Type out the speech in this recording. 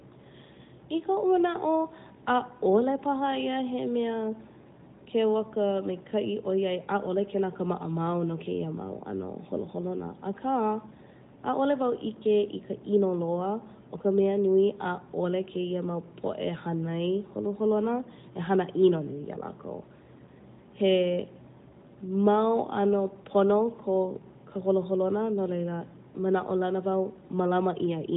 I koʻu manaʻo ʻaʻole paha ʻia he mea ke waka maikaʻi ʻoiai ʻaʻole kēnā ka maʻamau kēia mau ʻano holoholonā akā ʻaʻole wau ʻike i ka ʻino loa o ka mea nui ʻaʻole kēia mau poʻe hānai holoholonā e hanaʻino nui iā lākou He mau ʻano pono ko ka holoholonā no laila manaʻo lana wau mālama ʻia